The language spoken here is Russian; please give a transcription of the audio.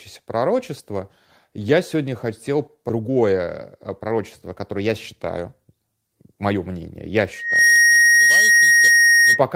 пророчество, я сегодня хотел про другое э, пророчество, которое я считаю, мое мнение, я считаю его самосбывающимся, но пока